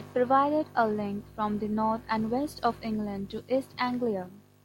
It provided a link from the north and west of England to East Anglia.